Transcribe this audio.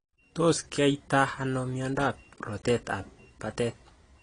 Tos kinyaitaa anoo miondoop rotet ap batet ?